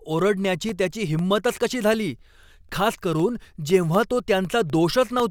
ओरडण्याची त्याची हिंमतच कशी झाली, खासकरून जेव्हा तो त्यांचा दोषच नव्हता!